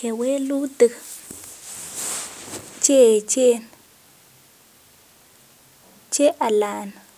kewelutik cheechen che anan